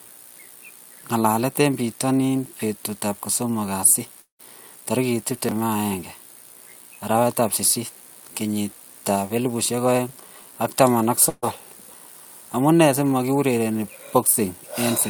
Ng'alalet eng bitonin betutab kosomok kasi tarik tiptem ak agenge, arawetab sisit, kenyitab elebu oeng ak taman ak sokol:Amunee si makiurereni boxing eng